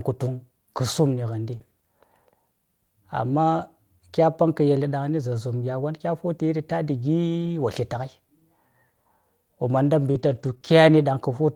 kutuŋ ka sum ni nghandi. Amma kya paŋ ka yelli danghni zaarsa wom gyagon kyafu̱ ta iri taɗi giwo slitaghai, wo manda mbita ɗaŋ tu kyan ɗan ka fu̱ta